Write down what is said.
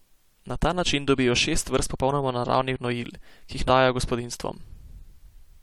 Na ta način dobijo šest vrst popolnoma naravnih gnojil, ki jih prodajajo gospodinjstvom.